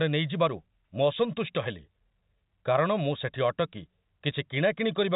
ନେଇଯିବାରୁ ମୁଁ ଅସନ୍ତୁଷ୍ଟ ହେଲି, କାରଣ ମୁଁ ସେଠି ଅଟକି କିଛି କିଣାକିଣି କରିବାକୁ